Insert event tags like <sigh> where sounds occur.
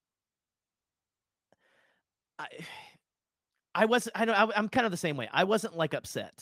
I <sighs> I wasn't I know I, am kind of the same way. I wasn't like upset.